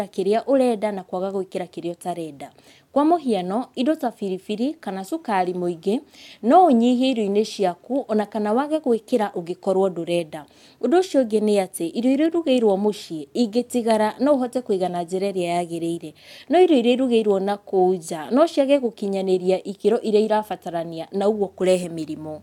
kĩrĩa ũrenda na kwaga gwĩkĩra kĩrĩa ũtarenda. Kwa mũhiano, indo ta biribiri kana cukari mũingĩ no ũnyihie irioinĩ ciaku ona kana wage gwĩkira ũngĩkorwo ndũrenda. Ũndu ũcio ũngi nĩ ati, irio iria irugeirwo muciĩ ingĩtigara no ũhote kũiga na njĩra ĩrĩa yagĩrĩire. No irio iria irugeirwo na kũu nja no ciage Gũkinyanĩria ikero iria irabatarania na ũguo cirehe mĩrimũ.